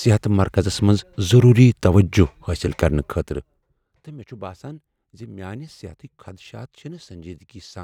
صحت مرکزس منٛز ضروری توجہ حٲصل کرنہٕ خٲطرٕ، تہٕ مےٚ چھ باسان ز میٛانہ صحتٕکۍ خدشات چھنہٕ سنجیدگی سان